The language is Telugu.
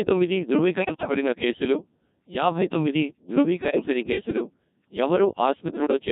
తొమ్మిది ధృవీకరించబడిన కేసులు, యాభై తొమ్మిది ధృవీకరించని కేసులు, ఎవరూ ఆసుపత్రిలో